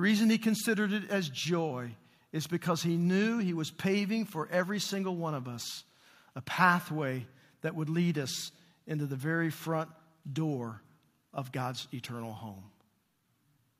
reason he considered it as joy is because he knew he was paving for every single one of us a pathway that would lead us into the very front door of God's eternal home.